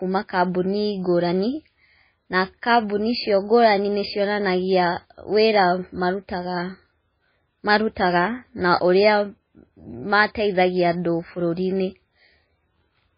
kũma kambuni ngũrani. Na kambuni icio ngũrani nĩ cionanagia wĩra marutaga, marutaga na ũrĩa mateithagia andũ bũruri-inĩ.